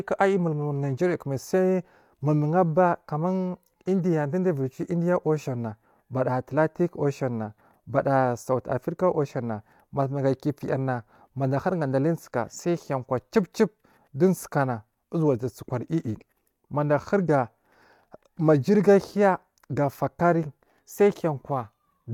mul muri najariya kumai sai dugu mulmu aba kaman indian du duwo uviriciwo indian occianna bada atilatic occianna bada saund african occian na matumagaki figar na madu ahuri ga daliya usuka sai hiya kwa cib cib du usukana uzowa zeye sukwar iyi iyi maduahuriga ma jirigi ahiga gafa kari sai hiya kwa